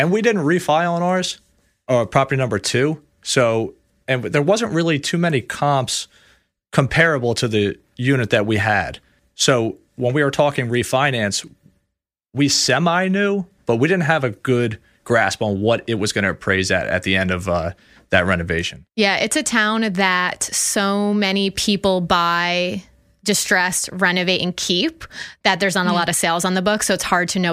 and we didn't refile on ours, or uh, property number two. So and there wasn't really too many comps comparable to the unit that we had. So when we were talking refinance, we semi knew, but we didn't have a good grasp on what it was going to appraise at at the end of uh, that renovation. Yeah, it's a town that so many people buy distressed, renovate, and keep that there's not a mm-hmm. lot of sales on the book. So it's hard to know